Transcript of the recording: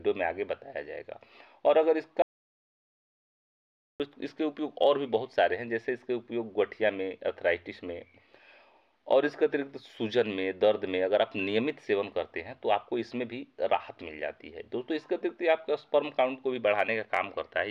video में आगे बताया जाएगा और अगर इसका इसके उपयोग और भी बहुत सारे हैं जैसे इसके उपयोग गठिया में अर्थराइटिस में और इसके अतिरिक्त सूजन में दर्द में अगर आप नियमित सेवन करते हैं तो आपको इसमें भी राहत मिल जाती है दोस्तों इसके अतिरिक्त आपका स्पर्म काउंट को भी बढ़ाने का काम करता है